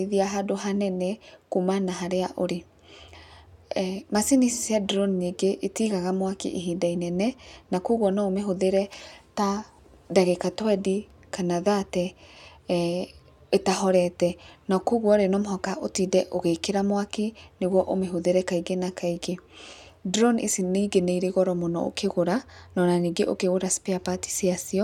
handũ hanene na harĩa ũrĩ, macini ici cia drone ningĩ citigaga mwaki ihinda inene na kwoguo no ũmĩhũthĩte ta ndagĩka twendi, kana thate ĩtahorete na kwoguo no mũhaka ũtinde ũgĩkĩra mwaki nĩguo ũmĩhũthĩre kaingĩ na kaingĩ. drone ici ningĩ nĩ irĩ goro ningĩ ũkĩgũra no na ningĩ ũkĩgũra spare parts ciacio